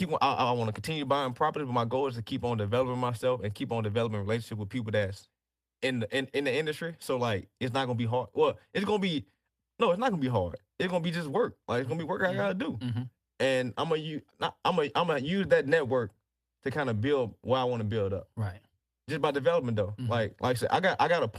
I, I want to continue buying property, but my goal is to keep on developing myself and keep on developing relationship with people that's in the in, in the industry. So like it's not gonna be hard. Well, it's gonna be no, it's not gonna be hard. It's gonna be just work. Like it's gonna be work I mm-hmm. gotta do. Mm-hmm. And I'm gonna use I'm gonna I'm gonna use that network to kind of build what I want to build up. Right just by development though. Mm-hmm. Like like I said, I got I got a